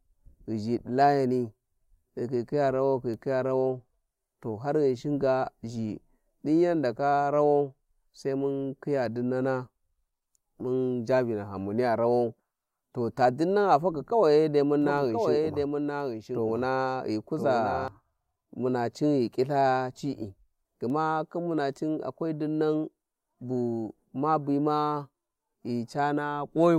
ghi zhi di layani ghi bee khi- khiys rawau, ghi khi- khiya rawau to har ghinshin ga zhi din yan ndaka rawau sai mun khanys dinnana mun inja, ya vinahan mumiya rawau. to ta dinnan gha falchi kwan sai mun naha Ghinshin umgu to wuna ghi kuza muna cin ghi kilthe ci gma khín muna cin akwal dimnanbuma bima ghi cana kuwayo